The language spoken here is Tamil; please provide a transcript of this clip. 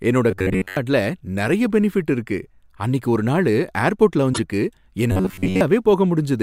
என்னோட கிரெடிட் கார்டுல நிறைய பெனிஃபிட் இருக்கு. அன்னிக்கு ஒரு நாளு ஏர்போர்ட் லவுஞ்சுக்கு என்னால ஃப்ரீயாவே போக முடிஞ்சது.